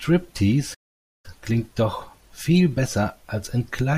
Striptease klingt doch viel besser als